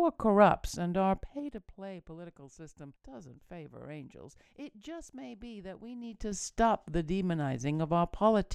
corrupts and our pay to play political system doesn't favor angels, it just may be that we need to stop the demonizing of our politicians